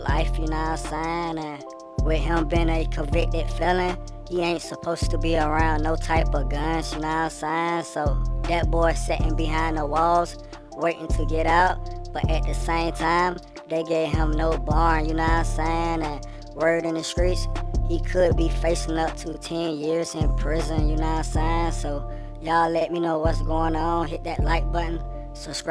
life, you know what I'm saying? And with him being a convicted felon, he ain't supposed to be around no type of guns, you know what I'm saying? So that boy sitting behind the walls, waiting to get out, but at the same time, they gave him no barn, you know what I'm saying? And word in the streets, he could be facing up to 10 years in prison, you know what I'm saying? So y'all let me know what's going on. Hit that like button, subscribe